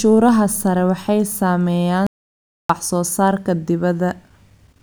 Canshuuraha sare waxay saameeyaan wax soo saarka dibadda.